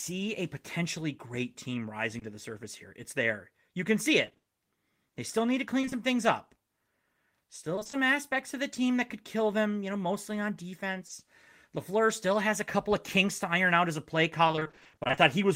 see a potentially great team rising to the surface here. It's there. You can see it. They still need to clean some things up. Still some aspects of the team that could kill them, you know, mostly on defense. LaFleur still has a couple of kinks to iron out as a play caller, but I thought he was